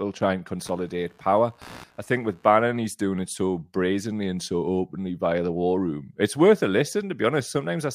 try and consolidate power. I think with Bannon, he's doing it so brazenly and so openly via the war room. It's worth a listen, to be honest. Sometimes I